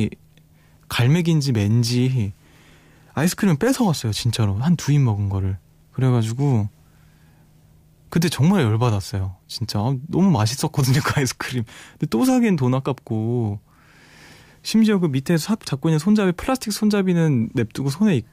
갈매기인지 맨지 아이스크림을 뺏어갔어요 진짜로 한 두 입 먹은 거를 그래가지고 그때 정말 열받았어요 진짜 아, 너무 맛있었거든요 그 아이스크림 근데 또 사기엔 돈 아깝고 심지어 그 밑에 사, 잡고 있는 손잡이 플라스틱 손잡이는 냅두고 손에